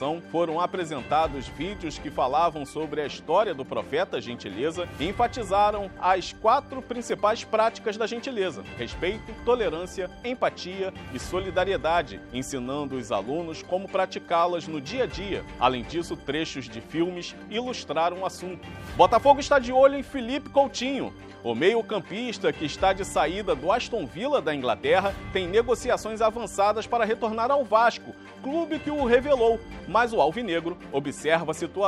ação, foram apresentados vídeos que falavam sobre a história do projeto Profeta Gentileza e enfatizaram as quatro principais práticas da gentileza: respeito, tolerância, empatia e solidariedade, ensinando os alunos como praticá-las no dia a dia. Além disso, trechos de filmes ilustraram o assunto. Botafogo está de olho em Felipe Coutinho. O meio-campista, que está de saída do Aston Villa da Inglaterra, tem negociações avançadas para retornar ao Vasco, clube que o revelou, mas o Alvinegro observa a situação